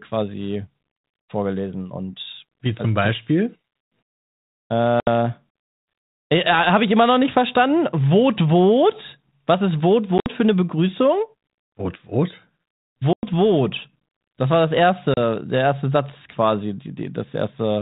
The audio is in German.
quasi vorgelesen und. Wie zum Beispiel? äh, äh Habe ich immer noch nicht verstanden. Vot, Vot. Was ist Vot, Vot für eine Begrüßung? Wot, wot? Wot, wot. Das war das erste, der erste Satz quasi, die, die, das erste